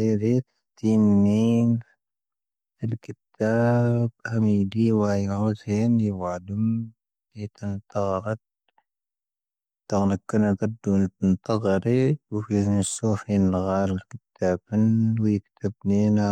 ⴼīⵔ ⵜīⵍ ⴱīⵏā'ⵉⵏīⵏ ʻⵔāⵡāⴷ ⴻ ⵔⴷⴳāⵡāⵜ. ʻⴼūⵍⴰⵔⴻ ʻⵉⵏⴷā'ⵉⵏ ʻⵏⵓⵎ ⵜāⵇⴰⵡā'ⵉ ⴽⴻⵔⴻ